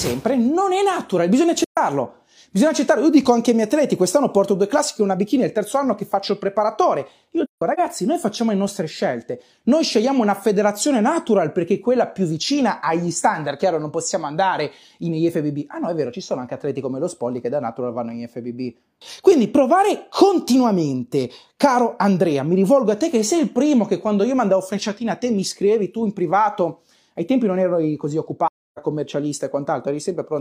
sempre non è natural, bisogna accettarlo. Bisogna accettare, io dico anche ai miei atleti, quest'anno porto due classiche e una bikini, è il terzo anno che faccio il preparatore. Io dico ragazzi, noi facciamo le nostre scelte, noi scegliamo una federazione natural perché è quella più vicina agli standard, chiaro non possiamo andare in IFBB. Ah no, è vero, ci sono anche atleti come lo Spolli che da natural vanno in IFBB. Quindi provare continuamente, caro Andrea, mi rivolgo a te che sei il primo che quando io mandavo frecciatina a te mi scrivevi tu in privato ai tempi non eri così occupato commercialista e quant'altro, eri sempre pronto